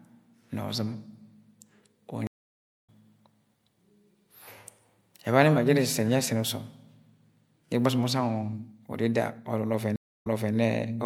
na ozṫm inyi ẹbanẹ ma jẹn ẹsẹsẹn yẹ asẹn ọsọm ga ẹgbẹ ọsọm usang uda ida or una ọvẹn yẹ